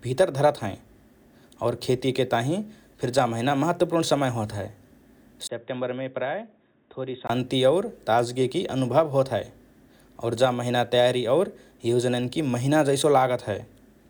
भितर धरत हएँ और खेतीके ताहिँ फिर जा महिना महत्वपूर्ण समय होत हए । सेप्टेम्बरमे प्रायः थोरी शान्ति और ताजगीकि अनुभव होत हए और जा महिना तयारी और योजनान्कि महिना जैसो लागत हए ।